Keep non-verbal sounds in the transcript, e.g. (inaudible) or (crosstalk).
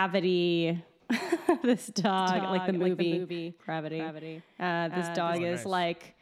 Gravity. (laughs) this dog, like the movie Gravity. Uh, this dog oh, is nice. like